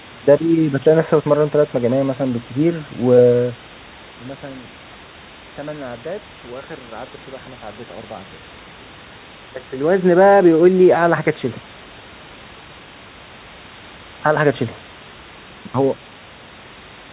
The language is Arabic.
ده بي بتلاقي نفسي بتمرن ثلاث مجاميع مثلا بالكتير و... ومثلا ثمان عدات واخر عده بتبقى خمس عدات او اربع عدات بس الوزن بقى بيقول لي اعلى حاجه تشيلها اعلى حاجه تشيلها هو